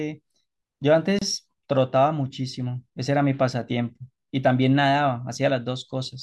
Yo antes trotaba muchísimo, ese era mi pasatiempo. Y también nadaba, hacía las dos cosas.